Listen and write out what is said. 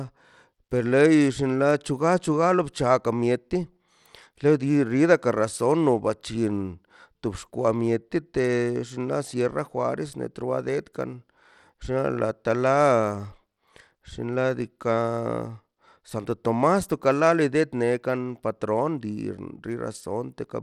per ḻei xllin ḻachuga chugalo bchaga miete redi rida ka razono bachin tox xkwa miete de la sierra juarez netrua de kan sheḻa ta ḻa llin ḻa diikaꞌ santo tomas tokaḻa ḻe de nekan patron dii xrazon teka